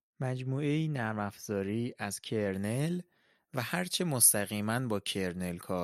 مجموعهای نرمافزاری از کرنل و هرچه مستقیما با کرنل کار